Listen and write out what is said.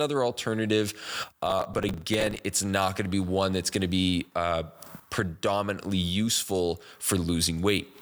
another alternative. Uh, but again, it's not going to be one that's going to be uh, predominantly useful for losing weight.